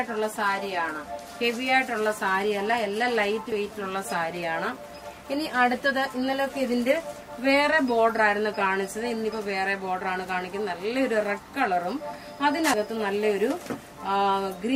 ആയിട്ടുള്ള സാരിയാണ് ഹെവി ആയിട്ടുള്ള സാരിയല്ല എല്ലാം ലൈറ്റ് വെയിറ്റ് ഉള്ള സാരിയാണ് ഇനി അടുത്തത് ഇന്നലെയൊക്കെ ഇതിന്റെ വേറെ ബോർഡർ ആയിരുന്നു കാണിച്ചത് ഇന്നിപ്പോൾ വേറെ ബോർഡർ ആണ് കാണിക്കുന്നത് നല്ലൊരു റെഡ് കളറും അതിനകത്ത് നല്ലൊരു